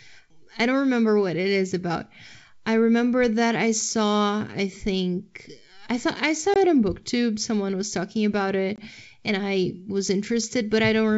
I don't remember what it is about. I remember that I saw, I think, I thought I saw it on BookTube. Someone was talking about it and I was interested, but I don't